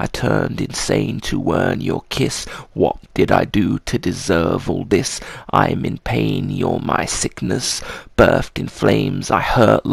I turned insane to earn your kiss. What did I do to deserve all this? I am in pain, you're my sickness. Birthed in flames, I hurt